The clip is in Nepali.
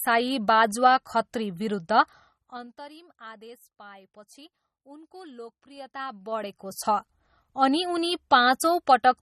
व्यवसायी बाजवा खत्रीविरुद्ध अन्तरिम आदेश पाएपछि उनको लोकप्रियता बढेको छ अनि उनी पाँचौँ पटक